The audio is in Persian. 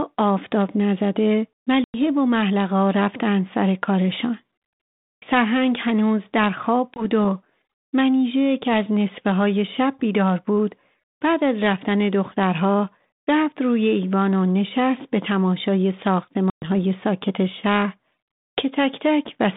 آفتاب نزده ملیحه و محلقا رفتند سر کارشان. سرهنگ هنوز در خواب بود و منیژه که از نصفه های شب بیدار بود بعد از رفتن دخترها رفت روی ایوان و نشست به تماشای ساختمان های ساکت شهر که تک تک